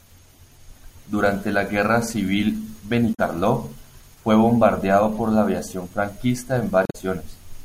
Durante la guerra civil Benicarló, fue bombardeado por la aviación franquista en varias ocasiones.